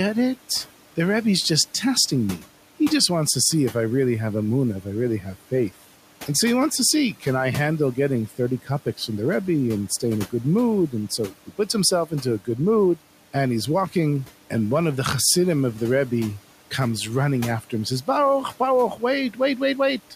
get it. The Rebbe's just testing me. He just wants to see if I really have emunah, if I really have faith. And so he wants to see can I handle getting 30 kopecks from the Rebbe and stay in a good mood? And so he puts himself into a good mood and he's walking. And one of the Chasidim of the Rebbe comes running after him and says, Baruch, Baruch, wait, wait, wait, wait.